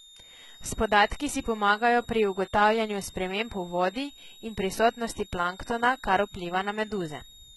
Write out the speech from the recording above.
S podatki si pomagajo pri ugotavljanju sprememb v vodi in prisotnosti planktona, kar vpliva na meduze.